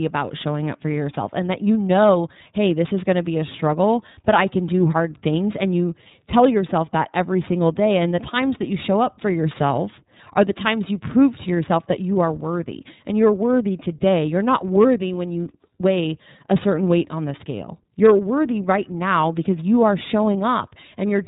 about showing up for yourself and that you know, hey, this is going to be a struggle, but I can do hard things. And you tell yourself that every single day. And the times that you show up for yourself are the times you prove to yourself that you are worthy and you're worthy today. You're not worthy when you weigh a certain weight on the scale. You're worthy right now because you are showing up and you're